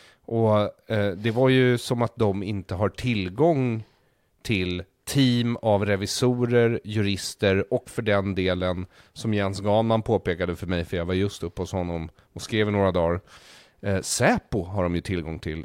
Och eh, det var ju som att de inte har tillgång till team av revisorer, jurister och för den delen, som Jens Ganman påpekade för mig, för jag var just uppe hos honom och skrev i några dagar, eh, Säpo har de ju tillgång till.